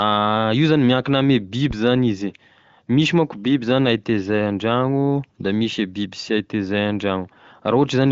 io zany miankigny ame biby zany izy e misy manko biby zany hay tezay andragno, da misy e biby sy hay tezay andragno, raha ohatry zany